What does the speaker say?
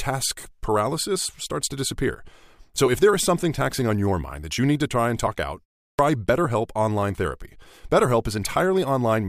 task paralysis starts to disappear. So if there is something taxing on your mind that you need to try and talk out, Try BetterHelp Online Therapy. BetterHelp is entirely online,